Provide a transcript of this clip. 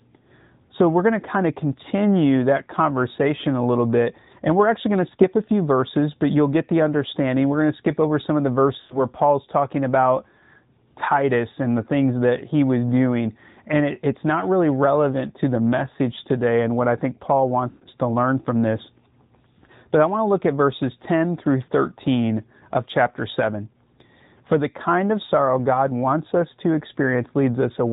So we're going to kind of continue that conversation a little bit. And we're actually going to skip a few verses, but you'll get the understanding. We're going to skip over some of the verses where Paul's talking about Titus and the things that he was doing. And it, it's not really relevant to the message today and what I think Paul wants us to learn from this. But I want to look at verses 10 through 13 of chapter 7. For the kind of sorrow God wants us to experience leads us